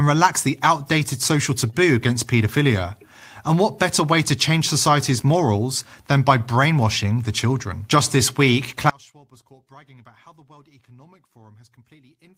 relax the outdated social taboo against paedophilia. And what better way to change society's morals than by brainwashing the children? Just this week, Klaus Schwab was caught bragging about how the World Economic Forum has completely infiltrated